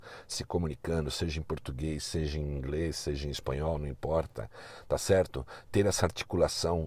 se comunicando, seja em português, seja em inglês, seja em espanhol, não importa, tá certo? Ter essa articulação